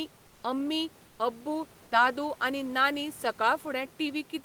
अम्मी, अब्बू, दादू आनी नानी सकाळ फुडें टिवी